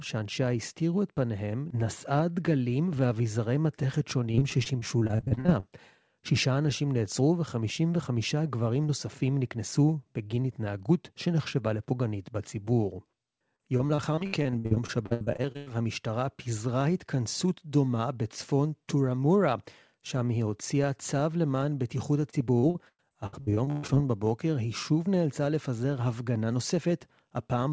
שאנשיה הסתירו את פניהם, נשאה דגלים ואביזרי מתכת שונים ששימשו להגנה. שישה אנשים נעצרו ו-55 גברים נוספים נקנסו בגין התנהגות שנחשבה לפוגענית בציבור. יום לאחר מכן, ביום שבת בערב, המשטרה פיזרה התכנסות דומה בצפון טורמורה, שם היא הוציאה צו למען בטיחות הציבור, אך ביום ראשון בבוקר היא שוב נאלצה לפזר הפגנה נוספת הפעם